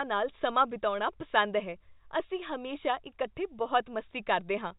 ਨਾਲ ਸਮਾਂ ਬਿਤਾਉਣਾ ਪਸੰਦ ਹੈ ਅਸੀਂ ਹਮੇਸ਼ਾ ਇਕੱਠੇ ਬਹੁਤ ਮਸਤੀ ਕਰਦੇ ਹਾਂ